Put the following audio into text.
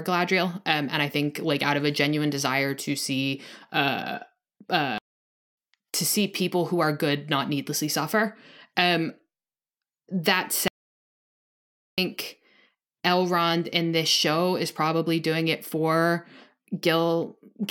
Galadriel, um, and I think like out of a genuine desire to see uh, uh, to see people who are good not needlessly suffer. Um, that said, think Elrond in this show is probably doing it for Gil